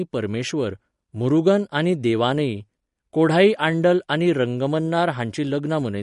परमेश्वर, मुरुगन आनी देवानई, कोढाई आंडल आनी रंगमन्नार हांचीं लग्नां मनयतात.